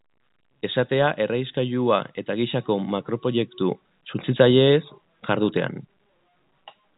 Esatea errauskailua eta gisako makroproiektu suntsitzaileez jardutean.